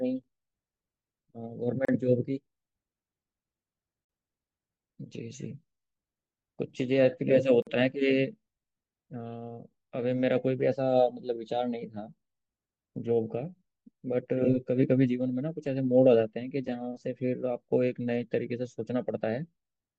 कहीं government job की जी जी कुछ चीज़ें एक्चुअली ऐसा होता है कि अ, अभी मेरा कोई भी ऐसा मतलब विचार नहीं था जॉब का बट कभी कभी जीवन में ना कुछ ऐसे मोड़ आ जाते हैं कि जहाँ से फिर आपको एक नए तरीके से सोचना पड़ता है